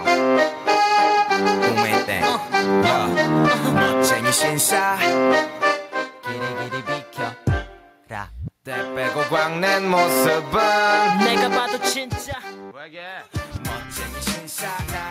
동맹땡. 야. 멋쟁이 신사. 길이길이 비켜라. 때 빼고 광낸 모습은 내가 봐도 진짜 왜게 멋쟁이 신사